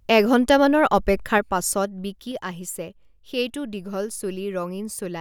এঘন্টামানৰ অপেক্ষাৰ পাছত বিকি আহিছে সেইটো দীঘল চুলি ৰঙীণ চোলা